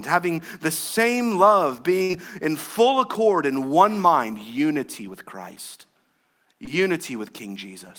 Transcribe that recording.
having the same love, being in full accord in one mind, unity with Christ, unity with King Jesus.